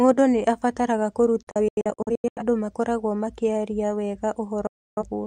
Mũndũ nĩ abataraga kũruta wĩra ũrĩa andũ makoragwo makĩaria wega ũhoro waguo.